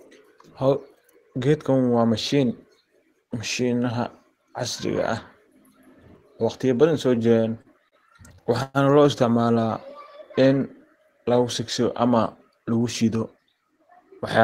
Gedkan waa mashin, mashinaha casriiga ah waxana loo isticmala ini lagu shigshido wax